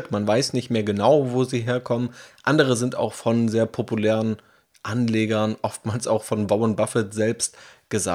Man weiß nicht mehr genau, wo sie herkommen. Andere sind auch von sehr populären Anlegern, oftmals auch von Warren Buffett selbst, gesagt